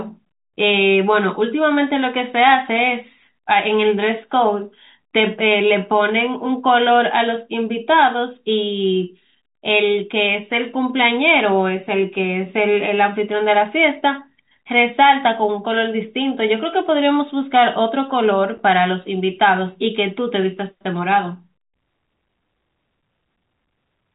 eh, bueno, últimamente lo que se hace es, ah, en el dress code, te, eh, le ponen un color a los invitados y el que es el cumpleañero o es el que es el, el anfitrión de la fiesta, resalta con un color distinto. Yo creo que podríamos buscar otro color para los invitados y que tú te vistas de morado.